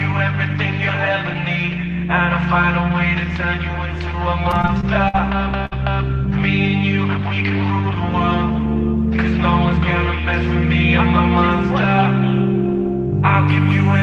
you everything you'll ever need. And I'll find a way to turn you into a monster. Me and you, we can rule the world. Cause no one's gonna mess with me, I'm a monster. I'll give you